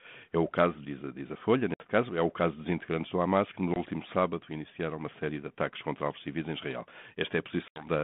É o caso, diz a, diz a Folha, neste caso, é o caso dos integrantes do Hamas que no último sábado iniciaram uma série de ataques contra alvos civis em Israel. Esta é a posição